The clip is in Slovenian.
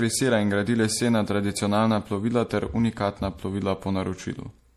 servisira in gradi lesena tradicionalna plovila ter unikatna plovila po naročilu.